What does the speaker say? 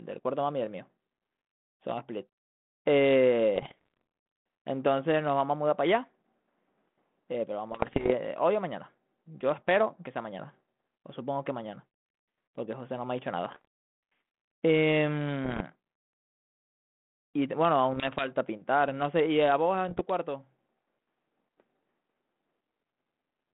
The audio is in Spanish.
del cuarto de mami y el mío. Son split. Eh, entonces nos vamos a mudar para allá. Eh, pero vamos a ver si eh, hoy o mañana. Yo espero que sea mañana. O supongo que mañana, porque José no me ha dicho nada. Em, y te- bueno, aún me falta pintar. No sé, ¿y a vos en tu cuarto?